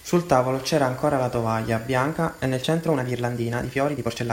Sul tavolo c'era ancora la tovaglia bianca e nel centro una ghirlandina di fiori di porcellana